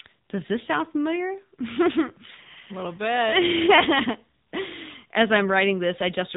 Does this sound familiar? a little bit. As I'm writing this, I just